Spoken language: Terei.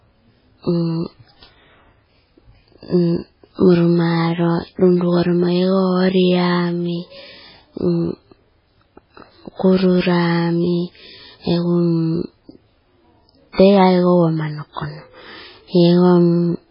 murumaroo run rugoromo ego oriamo, kururami egu tee aigou ama noko noo